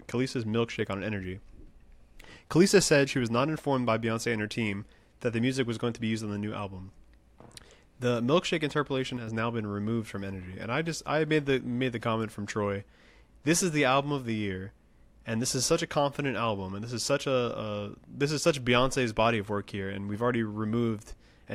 Kelis's Milkshake on Energy. Kalisa said she was not informed by Beyonce and her team that the music was going to be used on the new album. The milkshake interpolation has now been removed from Energy, and I just I made the made the comment from Troy. This is the album of the year and this is such a confident album and this is such a, this is such beyonce's body of work here and we've already removed and